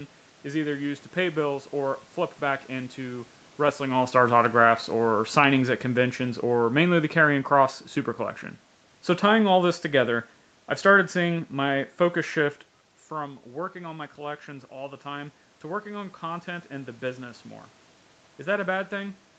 is either used to pay bills or flipped back into wrestling all stars autographs or signings at conventions or mainly the and Cross Super Collection. So tying all this together, I've started seeing my focus shift from working on my collections all the time to working on content and the business more. Is that a bad thing?